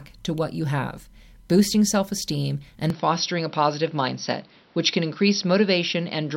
to what you have, boosting self esteem and fostering a positive mindset, which can increase motivation and